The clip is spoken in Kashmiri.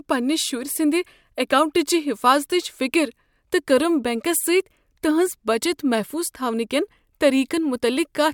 پننس شُرۍ سٕندِ اکاونٹٕچ حفاظتٕچ فکر تہٕ کٔرٕم بینکس سۭتۍ تہنز بچت محفوظ تھاونہٕ کین طریقن متعلق کتھ۔